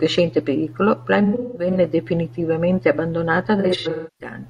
crescente pericolo, Plymouth venne definitivamente abbandonata dai suoi abitanti.